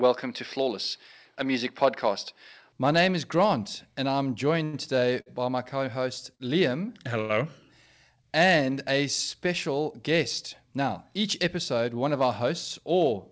welcome to Flawless, a music podcast. My name is Grant, and I'm joined today by my co-host Liam. Hello. And a special guest. Now, each episode, one of our hosts or